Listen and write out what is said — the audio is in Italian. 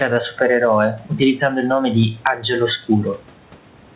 da supereroe utilizzando il nome di "Angelo Oscuro".